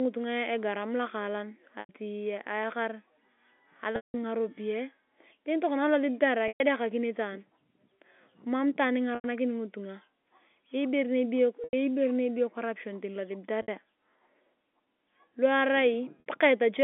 ngitunga egaram lokaalan ati ayaakar asakun ngaropiyae tani tokona alosibitaria kedokakin itaan mam itaan ingaranakini ngitunga eyei ibere ni ebeyo corruption tani losibitarea luaarai paka etachio